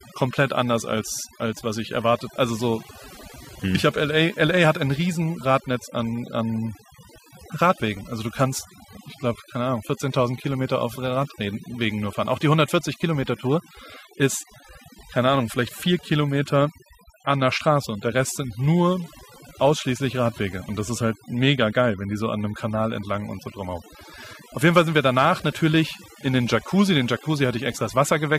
komplett anders als, als was ich erwartet. Also so, hm. Ich habe LA, LA hat ein riesen Radnetz an, an Radwegen. Also du kannst, ich glaube, keine Ahnung, 14.000 Kilometer auf Radwegen nur fahren. Auch die 140 Kilometer Tour ist, keine Ahnung, vielleicht vier Kilometer an der Straße und der Rest sind nur ausschließlich Radwege. Und das ist halt mega geil, wenn die so an einem Kanal entlang und so drumherum. Auf jeden Fall sind wir danach natürlich in den Jacuzzi. Den Jacuzzi hatte ich extra das Wasser